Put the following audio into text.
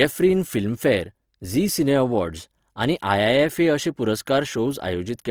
Jaffrin Filmfare, Zee cine awards, आनी IIFA अशे पुरस्कार शोव्ज आयोजीत